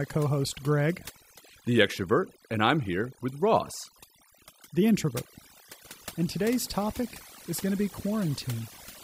co host, Greg. The extrovert, and I'm here with Ross. The introvert. And today's topic is going to be quarantine.